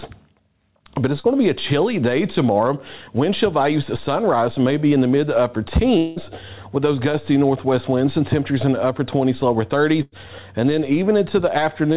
But it's going to be a chilly day tomorrow. Wind chill values at sunrise may be in the mid to upper teens with those gusty northwest winds and temperatures in the upper 20s, lower 30s. And then even into the afternoon